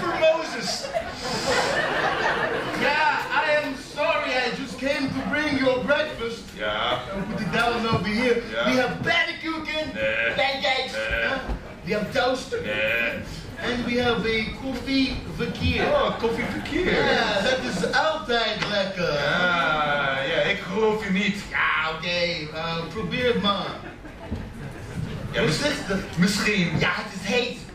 for Moses. your breakfast. Yeah. With the dollars over here. We have barbecue Nah. Pancakes. We have toast. Nah. And we have a koffie Oh, koffie verkeer. Ja, dat is altijd lekker. Ja, ik geloof je niet. Ja, oké. Eh, probeer het maar. Ja, Voorzichtig. Misschien. Ja, het is heet.